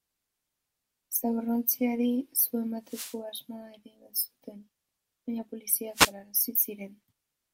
Zaborrontziari su emateko asmoa ere bazuten, baina poliziak galarazi zien.